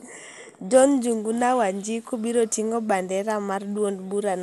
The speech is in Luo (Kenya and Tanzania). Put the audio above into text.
John Njuguna Wanjiku biro ting'o bandera mar duond burano